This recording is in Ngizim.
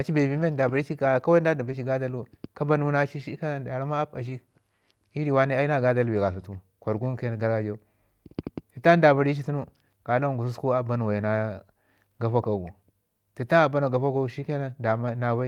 daya dan da ba ri ci gadal gu, a ji ii ri wane ai na gadal kasau tuku, gwargun ke nan kə gargajiyau. Tətan da bari ci tunu ka lawan gususku a bauna na gafagau gu, təta a bauna gafagau gu shikke nan na bai